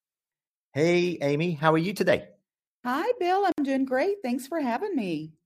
Hey, Amy, how are you today? Hi, Bill. I'm doing great. Thanks for having me.